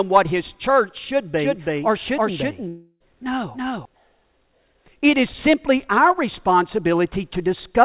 what his church should be or shouldn't be. No. It is simply our responsibility to discover